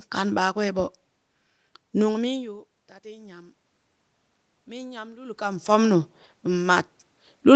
kan ɓakwee ɓo, nungmin yo tatin nyam. min nyam lulkan fomnu, mat, lul